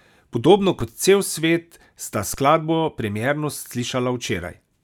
Podobno kot cel svet sta skladbo premierno slišala včeraj.